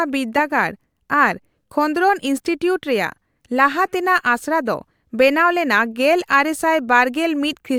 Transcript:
ᱵᱤᱨᱫᱟᱹᱜᱟᱲ ᱟᱨ ᱠᱷᱚᱱᱫᱽᱨᱚᱱ ᱤᱱᱥᱴᱤᱩᱴᱩᱰ ᱨᱮᱭᱟᱜ ᱞᱟᱦᱟ ᱛᱮᱱᱟᱜ ᱟᱥᱲᱟ ᱫᱚ ᱵᱮᱱᱟᱣ ᱞᱮᱱᱟ ᱜᱮᱞ ᱟᱨᱮᱥᱟᱭ ᱵᱟᱨᱜᱮᱞ ᱢᱤᱛ